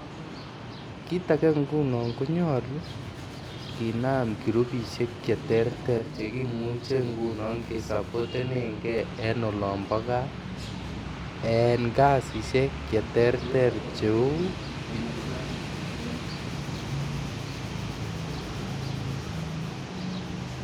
kiit age ngunoon konyolu kinaam kurubishek cheterter chegimuche ngunon kesaboten gee en olombo gaa en kasisiek cheterter cheuu.